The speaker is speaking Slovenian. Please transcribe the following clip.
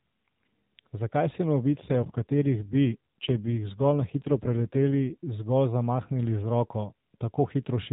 Zakaj se novice, ob katerih bi, če bi jih zgolj na hitro preleteli, zgolj zamahnili z roko, tako hitro